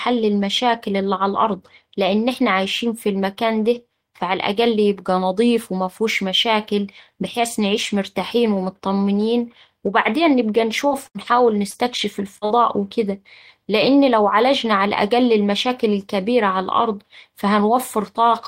لحل المشاكل اللي على الأرض لأن إحنا عايشين في المكان ده فعلى الأقل يبقا نضيف ومفيهوش مشاكل بحيث نعيش مرتاحين ومطمنين وبعدين نبقا نشوف ونحاول نستكشف الفضاء وكدا لإن لو عالجنا على الأقل المشاكل الكبيرة على الأرض فهنوفر طاقة